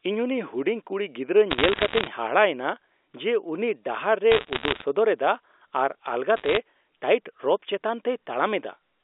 ᱤᱧ ᱩᱱᱤ ᱦᱩᱰᱤᱧ ᱠᱩᱲᱤ ᱜᱤᱫᱽᱨᱟᱹ, ᱧᱮᱞ ᱠᱟᱛᱮᱧ ᱦᱟᱦᱟᱲᱟᱜ ᱮᱱᱟ ᱡᱮ ᱩᱱᱤ ᱰᱟᱦᱟᱨ ᱨᱮᱭ ᱩᱫᱩᱜ ᱥᱚᱫᱚᱨ ᱮᱫᱟ ᱟᱨ ᱟᱞᱜᱟᱛᱮ ᱴᱟᱭᱤᱴ ᱨᱳᱯ ᱪᱮᱛᱟᱱ ᱛᱮᱭ ᱛᱟᱲᱟᱢ ᱮᱫᱟ ᱾